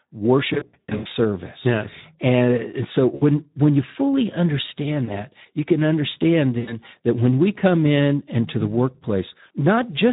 worship and service. Yes. And, so when when you fully understand that, you can understand then that when we come in and to the workplace, not just